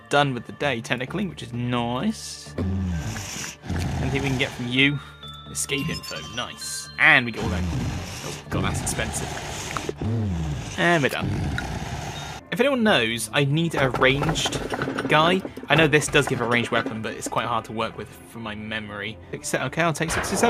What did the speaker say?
done with the day, technically, which is nice. Anything we can get from you? Escape info. Nice. And we get all that. Oh, God, that's expensive. And we're done. If anyone knows, I need a ranged guy. I know this does give a ranged weapon, but it's quite hard to work with from my memory. Okay, I'll take 67.